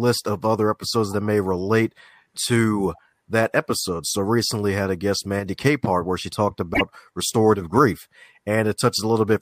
list of other episodes that may relate to that episode. So recently had a guest Mandy Capehart where she talked about restorative grief and it touches a little bit